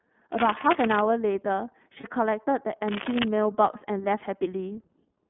about half an hour later she collected the empty meal box and left happily